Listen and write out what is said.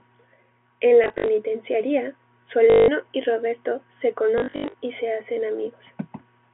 En la penitenciaria, Solano y Roberto se conocen y se hacen amigos.